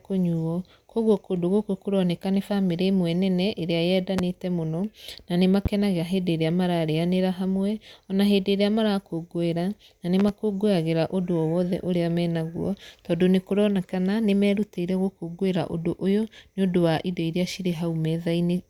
kũnyuo. Kũguo kũndũ gũkũ kũroneka nĩ bamĩrĩ ĩmwe nene ĩrĩa yendanĩte mũno, na nĩ makenaga hĩndĩ ĩrĩa mararĩanĩra hamwe, ona hĩndĩ ĩrĩa marakũngũĩra. Na nĩ makũngũyagĩra ũndũ o wothe ũrĩa me naguo. Tondũ nĩ kũronekana nĩ merutĩitre gũkũngũĩra ũndũ ũyũ nĩ ũndũ wa irio irĩa cirĩ hau metha-inĩ